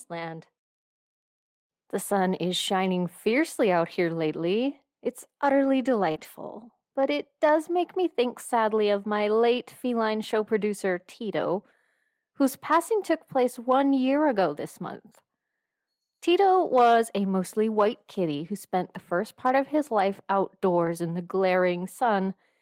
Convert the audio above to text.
Land. The sun is shining fiercely out here lately. It's utterly delightful, but it does make me think sadly of my late feline show producer, Tito, whose passing took place one year ago this month. Tito was a mostly white kitty who spent the first part of his life outdoors in the glaring sun,